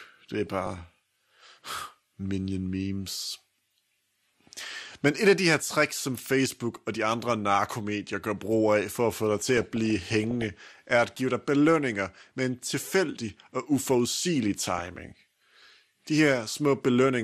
Det er bare minion memes. Men et af de her tricks, som Facebook og de andre narkomedier gør brug af for at få dig til at blive hængende, er at give dig belønninger med en tilfældig og uforudsigelig timing. De her små belønninger